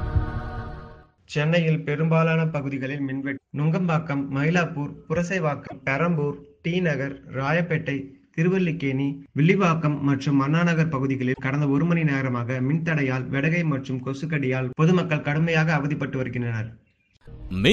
சென்னையில் பெரும்பாலான பகுதிகளில் மின்வெட்டு நுங்கம்பாக்கம் மயிலாப்பூர் புரசைவாக்கம் பெரம்பூர் டி நகர் ராயப்பேட்டை திருவல்லிக்கேணி வில்லிவாக்கம் மற்றும் அண்ணாநகர் பகுதிகளில் கடந்த ஒரு மணி நேரமாக மின்தடையால் வெடகை மற்றும் கொசுக்கடியால் பொதுமக்கள் கடுமையாக அவதிப்பட்டு வருகின்றனர்